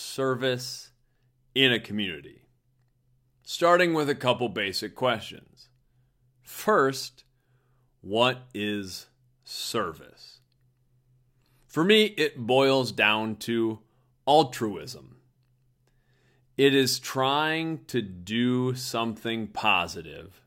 service in a community, starting with a couple basic questions. First, what is service? For me, it boils down to altruism. It is trying to do something positive